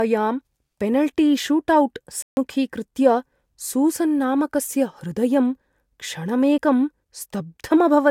Penalty shootout सम्मुखीकृत्य Susan नामकस्य हृदयं क्षणमेकं स्तब्धम् अभवत्।